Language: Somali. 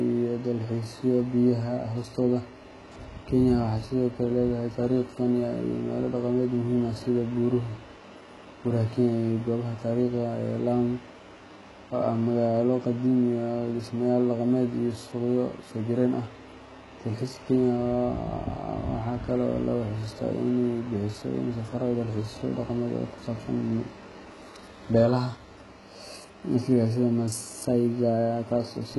iyo dalxiiska biyaha hoostooda. Kenya waxay sidoo kale leedahay taariikh qani ah iyo meelo dhaqameed muhiim ah sida Buuraha Kenya iyo Goobaha Taariikhiga ah ee Lamu, oo ah magaalo qadiimi ah oo leh dhismayaal dhaqameed iyo suuqyo soo jireen ah. Dalxiiska Kenya waxa kale oo lagu xusuustaa inay bixiso safaro iyo dalxiisyo dhaqameed oo ku saabsan beelaha asaliga ah sida Maasai-ga, taas oo